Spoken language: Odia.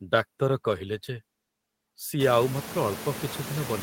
ଡାକ୍ତର କହିଲେ ଯେ ସିଏ ଆଉ ମାତ୍ର ଅଳ୍ପ କିଛି ଦିନ